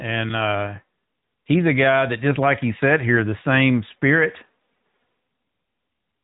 And uh, he's a guy that, just like he said here, the same spirit.